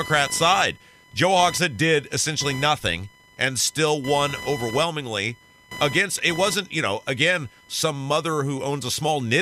Democrat side. Joe Hogsett did essentially nothing and still won overwhelmingly against. It wasn't, you know, again, some mother who owns a small knitting